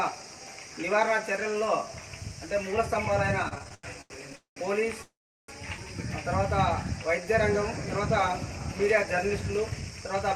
నివారణ చర్యల్లో అంటే మూల స్తంభాలైన పోలీస్ తర్వాత వైద్య రంగం తర్వాత మీడియా జర్నలిస్టులు తర్వాత